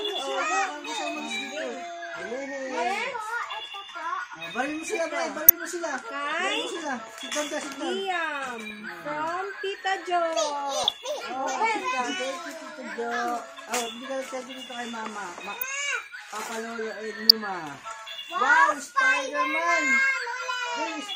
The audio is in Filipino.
na siya? Ano ka siya manis dito? Next. Ah, baril mo sila, Bray. Baril mo sila. Baril mo sila. Sitan ka, Liam. From Tita Jo. Oh, Tita. Thank Tita Jo. Oh, hindi ka nagsabi dito kay Mama. Ma Papa Lolo and Numa. Wow, Spider-Man! Hey,